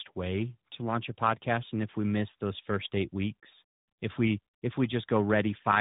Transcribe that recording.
way to launch a podcast. And if we miss those first eight weeks, if we if we just go ready, fire,